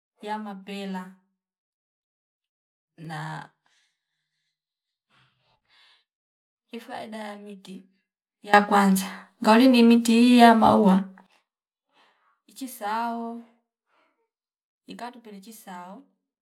ya mapela na ifaida ya miti ya kwanza ngauli ni miti iya maua ichi sao ikatupeli chisao